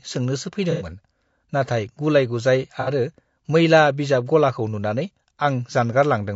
सोंनोसो फैदोंमोन; नाथाय गुलाय-गुजाय आरो मैला बिजाब गलाखौ नुनानै आं जानगारलांदोंमोन!